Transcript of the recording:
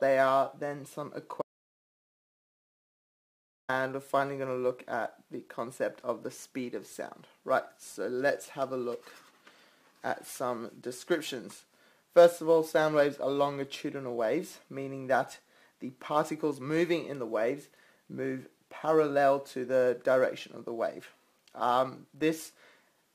they are, then some equations and we're finally going to look at the concept of the speed of sound. Right, so let's have a look at some descriptions. First of all, sound waves are longitudinal waves, meaning that the particles moving in the waves move parallel to the direction of the wave. Um, this